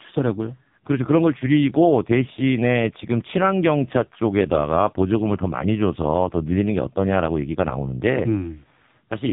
추세라고요? 그렇죠. 그런 걸 줄이고 대신에 지금 친환경차 쪽에다가 보조금을 더 많이 줘서 더 늘리는 게 어떠냐라고 얘기가 나오는데 음. 사실